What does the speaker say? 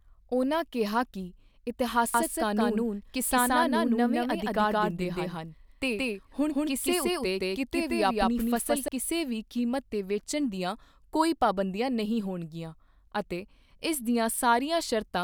ਉਨ੍ਹਾਂ ਕਿਹਾ ਕਿ ਇਤਿਹਾਸਿਕ ਕਾਨੁੰਨ ਕਿਸਾਨਾਂ ਨੂੰ ਨਵੇਂ ਅਧਿਕਾਰ ਦਿੰਦੇ ਹਨ ਤੇ ਹੁਣ ਕਿਸੇ ਉੱਤੇ ਕਿਤੇ ਵੀ ਆਪਣੀ ਫ਼ਸਲ ਕਿਸੇ ਵੀ ਕੀਮਤ ਤੇ ਵੇਚਣ ਦੀਆਂ ਕੋਈ ਪਾਬੰਦੀਆਂ ਨਹੀਂ ਹੋਣਗੀਆਂ ਅਤੇ ਇਸ ਦੀਆਂ ਸਾਰੀਆਂ ਸ਼ਰਤਾਂ